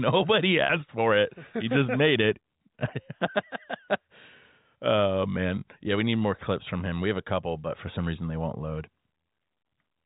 Nobody asked for it. He just made it. oh man, yeah, we need more clips from him. We have a couple, but for some reason they won't load.